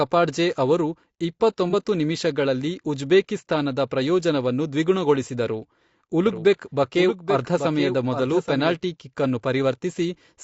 Kapadze ಅವರು ಇಪ್ಪತ್ತೊಂಬತ್ತು ನಿಮಿಷಗಳಲ್ಲಿ ಉಜ್ಬೇಕಿಸ್ತಾನದ ಪ್ರಯೋಜನವನ್ನು ದ್ವಿಗುಣಗೊಳಿಸಿದರು, ಉಲುಗ್ಬೆಕ್ ಬಕೇವ್ ಅರ್ಧ ಸಮಯದ ಮೊದಲು ಪೆನಾಲ್ಟಿ ಕಿಕ್ ಅನ್ನು ಪರಿವರ್ತಿಸಿ